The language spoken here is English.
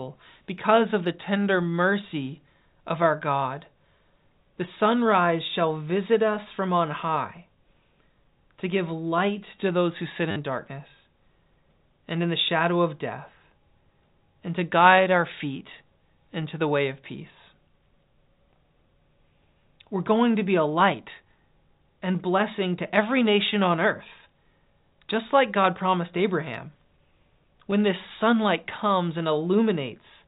because of the tender mercy of our God. The sunrise shall visit us from on high to give light to those who sit in darkness and in the shadow of death, and to guide our feet into the way of peace. We're going to be a light and blessing to every nation on earth, just like God promised Abraham, when this sunlight comes and illuminates